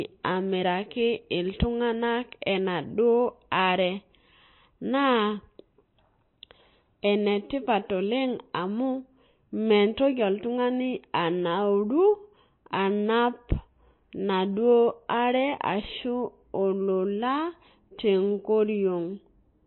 amiraki ltunganak enaduo are na enetipat oleng amu mitoki oltungani anauru anap enaduo aare ashu olola tenkoriong.